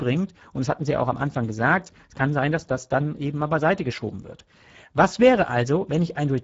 einbringt. Und das hatten sie ja auch am Anfang gesagt. Es kann sein, dass das dann eben mal beiseite geschoben wird. Was wäre also, wenn ich eine